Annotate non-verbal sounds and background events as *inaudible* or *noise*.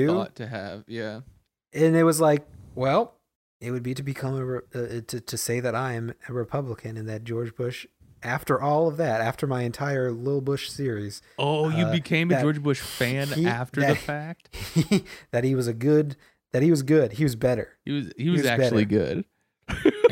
Thought to have, yeah. And it was like, well, it would be to become a re- uh, uh, to to say that I am a Republican and that George Bush. After all of that, after my entire Lil Bush series, oh, you uh, became a George Bush fan he, after the fact he, *laughs* that he was a good that he was good. He was better. He was he was, he was actually better. good